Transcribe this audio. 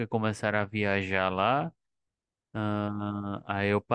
começaram a viajar lá. Ah, aí eu